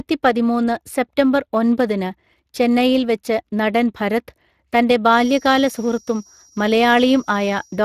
പതിമൂന്ന്‌ സെപ്തംബർ ഒൻപതിന് ചെന്നൈയിൽ വെച്ച് നടൻ ഭരത്, തൻ്റെ ബാല്യകാല സുഹൃത്തും മലയാളിയും ആയ